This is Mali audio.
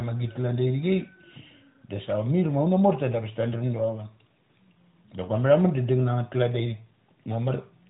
ama git kalan da ithik ai, dasa mir ma autha mata da bes ta drum navavang. Da gua matha mun dadung na ngeth kalan da ithik mamar.